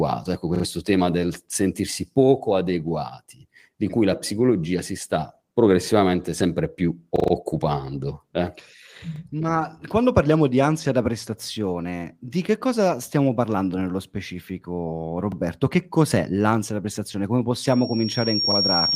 Ecco questo tema del sentirsi poco adeguati, di cui la psicologia si sta progressivamente sempre più occupando. Eh. Ma quando parliamo di ansia da prestazione, di che cosa stiamo parlando nello specifico, Roberto? Che cos'è l'ansia da prestazione? Come possiamo cominciare a inquadrarla